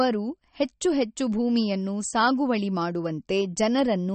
ಅವರು ಹೆಚ್ಚು ಹೆಚ್ಚು ಭೂಮಿಯನ್ನು ಸಾಗುವಳಿ ಮಾಡುವಂತೆ ಜನರನ್ನು